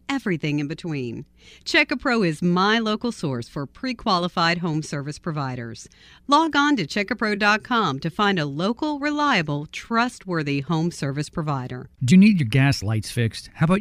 everything in between. Checkapro is my local source for pre-qualified home service providers. Log on to checkapro.com to find a local, reliable, trustworthy home service provider. Do you need your gas lights fixed? How about